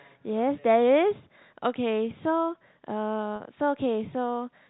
yes there is okay so uh so okay so